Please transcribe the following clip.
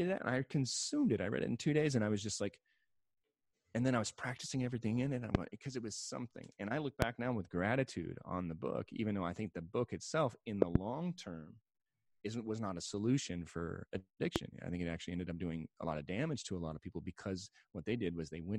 it and I consumed it. I read it in two days and I was just like, and then I was practicing everything in it. I'm going, because it was something. And I look back now with gratitude on the book, even though I think the book itself in the long term isn't was not a solution for addiction. I think it actually ended up doing a lot of damage to a lot of people because what they did was they went